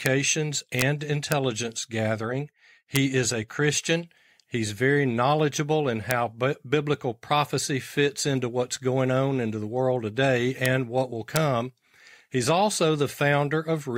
communications and intelligence gathering. He is a Christian. He's very knowledgeable in how b- biblical prophecy fits into what's going on into the world today and what will come. He's also the founder of